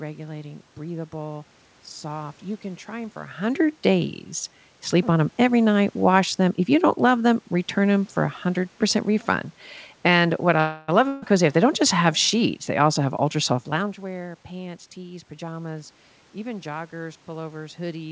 regulating, breathable, soft. You can try them for 100 days Sleep on them every night, wash them. If you don't love them, return them for a 100% refund. And what I love about Cozy earth they don't just have sheets, they also have ultra soft loungewear, pants, tees, pajamas, even joggers, pullovers, hoodies.